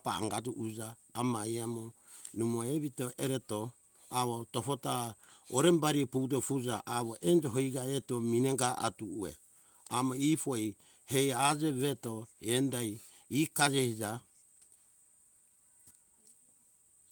angatu uja amai emo numo evito ereto awo tofota orembari puto futo awo enjo heigae eto minega atu uwe amo ifoi e hai haje veto endai ikaje ija